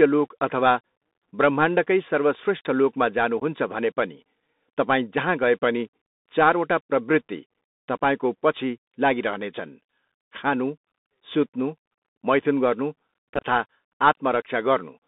सूर्यलोक अथवा ब्रह्माण्डकै सर्वश्रेष्ठ लोकमा जानुहुन्छ भने पनि तपाईँ जहाँ गए पनि चारवटा प्रवृत्ति तपाईँको पछि लागिरहने छन्, खानु, सुत्नु, मैथुन गर्नु तथा आत्मरक्षा गर्नु